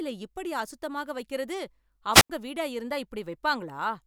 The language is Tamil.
இப்படியா அசுத்தமாக வைக்கிறது, அவங்க வீடா இருந்தா இப்படி வைப்பாங்களா?